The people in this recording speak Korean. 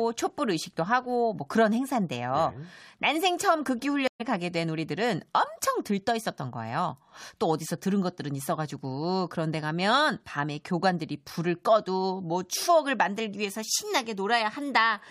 촛불 의식도 하고 뭐 그런 행사인데요. 네. 난생 처음 극기훈련을 가게 된 우리들은 엄청 들떠 있었던 거예요. 또 어디서 들은 것들은 있어가지고 그런데 가면 밤에 교관들이 불을 꺼도 뭐 추억을 만들기 위해서 신나게 놀아야 한다.